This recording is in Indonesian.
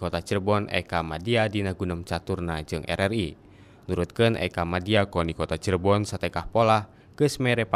kota Cirebon Eeka Maya Dina Gunem caturnajeng RRI nurutken Eeka Maya konikota Cirebon satekah pola kemere